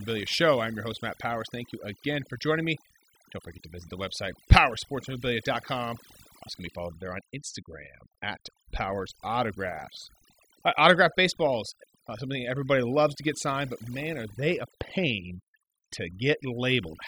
Memorabilia Show. I'm your host, Matt Powers. Thank you again for joining me. Don't forget to visit the website, powersportsmemorabilia.com. Also, can be follow over there on Instagram at Powers Autographs. Right, autograph baseballs, uh, something everybody loves to get signed, but man, are they a pain to get labeled.